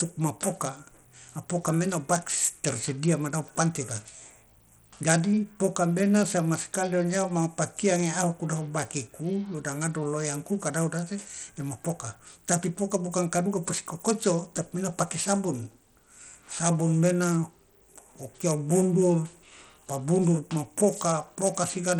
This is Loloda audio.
ma poka ma poka maena o bak i tersedia mena o panteka jadi poka mena sama skali o nyawa manga pakeang ya aho ku dahu ake ku lo dangado loyangku kadahu de ase yoma poka tapi poka bukang ka duka posi ko koco tape maena pake sabun sabun mena okia bundur pa bundur ma poka poka sigado